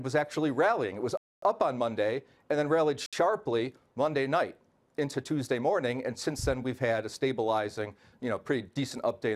was actually rallying. It was up on Monday and then rallied sharply Monday night into Tuesday morning, and since then we've had a stabilizing, you know, pretty decent update